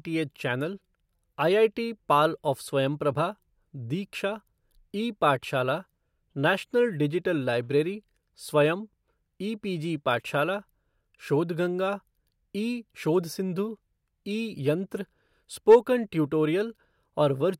DTH channel, IIT PAL of Swayamprabha, Diksha, e Pathshala, National Digital Library, Swayam, e PG Pathshala, Shodhganga, e Shodhsindhu, e Yantra, spoken tutorial और